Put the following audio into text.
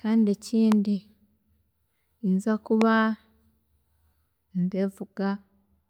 kandi ekindi ninza kuba ndevuga,